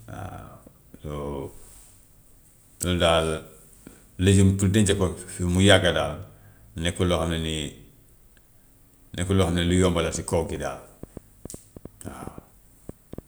Waaw loolu daal lejum pour denc ko mu yàgga daal nekkul loo xam ne nii nekkul loo xam ne lu yomb la si kow gi daal waaw.